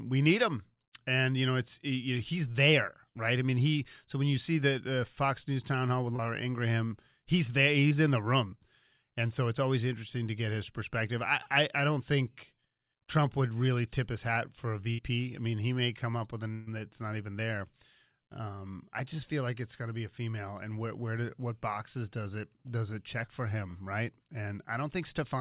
we need him. And you know, it's you know, he's there, right? I mean, he. So when you see the uh, Fox News town hall with Laura Ingraham, he's there. He's in the room, and so it's always interesting to get his perspective. I, I, I don't think. Trump would really tip his hat for a VP. I mean, he may come up with a name that's not even there. Um, I just feel like it's going to be a female, and where where do, what boxes does it does it check for him, right? And I don't think